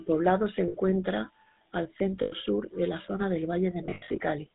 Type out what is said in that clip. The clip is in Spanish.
poblado se encuentra al centro-sur de la zona del valle de Mexicali.